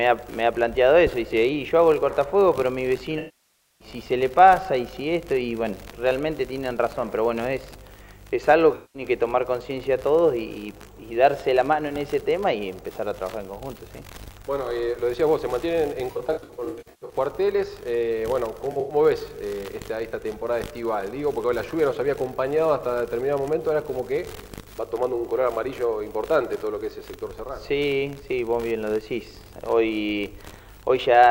ha, planteado eso, dice, y yo hago el cortafuego, pero mi vecino si se le pasa, y si esto, y bueno, realmente tienen razón, pero bueno, es, es algo que tomar conciencia todos y, darse la mano en ese tema y empezar a trabajar en conjunto. ¿sí? Bueno, eh, lo decías vos, se mantienen en contacto con los distintos cuarteles. Eh, bueno, ¿cómo, cómo ves eh, esta, esta temporada estival? Digo, porque la lluvia nos había acompañado hasta determinado momento, era como que va tomando un color amarillo importante todo lo que es el sector serrano. Sí, sí, vos bien lo decís. Hoy, hoy ya